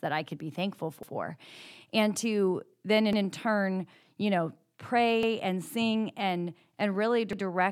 that I could be thankful for. And to then in turn, you know, pray and sing and and really direct